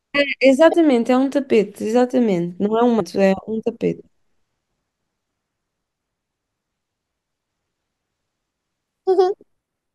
Exatamente, é um tapete, exatamente. Não é um manto, é um tapete. Uhum,